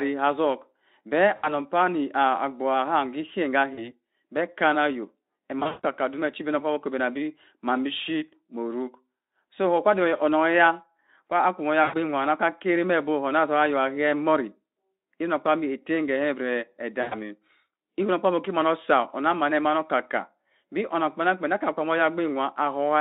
azuk be annon ka ni abyubha aham ki ikam ka aha bẹ akari ayok emanna okka dọ mẹ chi ibinokpadbyi obẹnd bi morok so ka kwa ada onnong kẹhẹ ka ku ma oyabin k nwa anna kari mẹ, ku anna atsima ayok aha emori ibinokpaabyi ettem ke ono bire odami-a ibinokpaabyi oki ma osa onnon ma emanna okka-k a bi onnon kpanannkpa aka ku ma oyabik nwa ahowa